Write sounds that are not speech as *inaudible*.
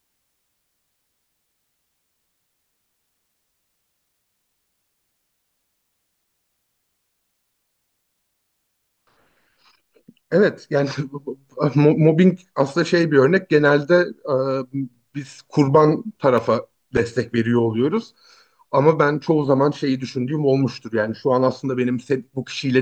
Evet yani *laughs* mo- mobbing aslında şey bir örnek. Genelde e, biz kurban tarafa destek veriyor oluyoruz. Ama ben çoğu zaman şeyi düşündüğüm olmuştur. Yani şu an aslında benim se- bu kişiyle